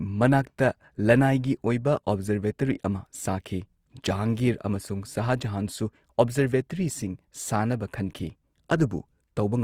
ꯃꯅꯥꯛꯇ ꯂꯅꯥꯏꯒꯤ ꯑꯣꯏꯕ ꯑꯣꯕꯖꯔꯕꯦꯇꯔꯤ ꯑꯃ ꯁꯥꯈꯤ ꯖꯍꯥꯡꯒꯤꯔ ꯑꯃꯁꯨꯡ ꯁꯥꯍꯖꯍꯥꯟꯁꯨ ꯑꯣꯕꯖꯔꯕꯦꯇꯔꯤꯁꯤꯡ ꯁꯥꯅꯕ ꯈꯟꯈꯤ, ꯑꯗꯨꯕꯨ ꯇꯧꯕ